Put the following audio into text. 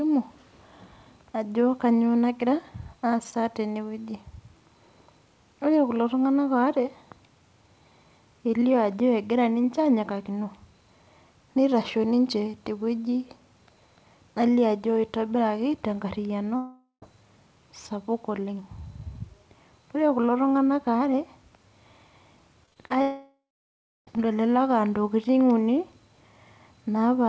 ajo kanyio nagira aasa tenewueji ore kulo tunganak aare elio ajo egira ninche anyikakino nitasho tewoi aitobiraki tenkariano sapuk oleng ore kulo tunganak aare elelek aa ntokitin uni